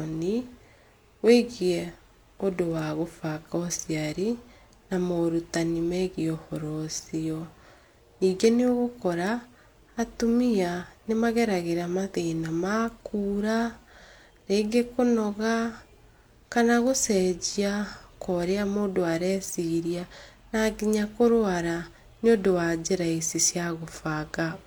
thoni wĩgie ũhoro wa gũbanga ũciari na morutani megie ũhoro ũcio, ningĩ nĩ ũgũkũra atumia nĩ mageragĩra mathĩna rĩngĩ ma kura, rĩngĩ kũnoga kana gũcenjia kwaũrĩa mũndũ areciria na nginya kũrwara nĩ ũndũ wa njĩra ici cia gũbanga